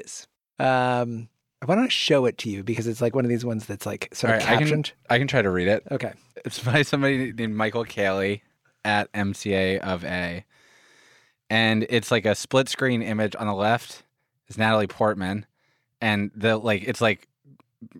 is. Um, I want to show it to you because it's like one of these ones that's like sort All of right, captioned. I can, I can try to read it. Okay. It's by somebody named Michael Cayley at MCA of A. And it's like a split screen image on the left is Natalie Portman and the like it's like